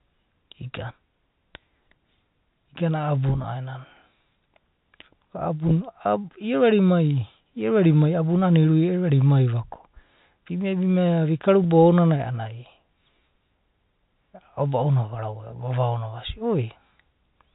igana, igana a’a abuna, a’abuna igana. iero vairo imai, lerovairo imai a’a abuna iruia leroviro imai ko vi mia vi karubou aonanai a’anana aoboa una varaiuaina. oi